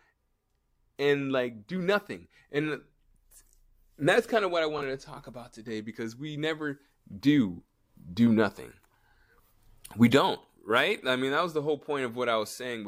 and like do nothing? And, uh, and that's kind of what I wanted to talk about today because we never do do nothing. We don't, right? I mean, that was the whole point of what I was saying